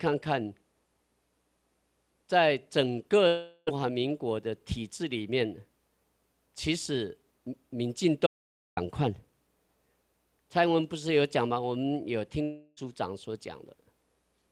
看看，在整个华民国的体制里面，其实民进党赶快。蔡英文不是有讲吗？我们有听书长所讲的，